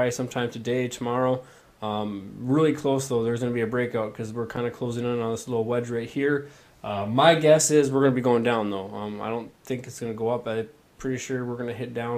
sometime today tomorrow. Um, really close though, there's going to be a breakout because we're kind of closing in on this little wedge right here. Uh, my guess is we're going to be going down though. Um, I don't think it's going to go up. I'm pretty sure we're going to hit down